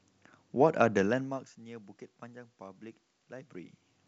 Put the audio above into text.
what are the landmarks near Bukit Panjang Public Library